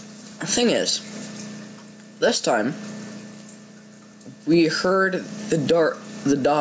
The thing is, this time we heard the dart the dog